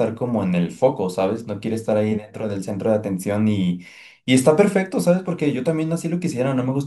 estar como en el foco, ¿sabes? No quiere estar ahí dentro del centro de atención y, y está perfecto, ¿sabes? Porque yo también así lo quisiera, no me gusta